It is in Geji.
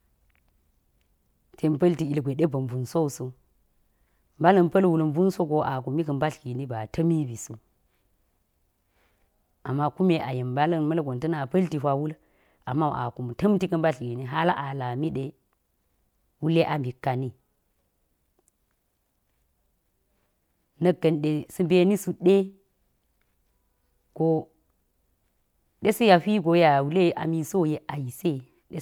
ten pa̱lti ilgwe ɗe ba̱ mbun sowu so, mbala̱n pa̱l wul mbun sogo a kumi ka̱ mbadl gini ba̱ a ta̱mi bi so. Ama kume a yen mbala̱n ma̱lgon ta̱ na pa̱lti hwa wul amma wu a kum ta̱mti ka̱ mbadl gin hal a lami ɗe wule amik kani. Na̱k ga̱n ɗe sa̱ mbeni sut ɗe, se sa̱ya hwi go yek a wule a misi wo yek a yisi ye? Ɗe